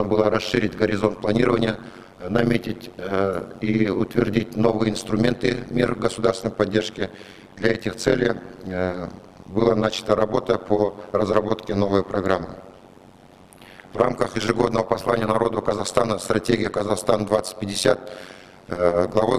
было расширить горизонт планирования, э, наметить и утвердить новые инструменты мер государственной поддержки. Для этих целей была начата работа по разработке новой программы. В рамках ежегодного послания народу Казахстана «Стратегия Казахстан-2050» главой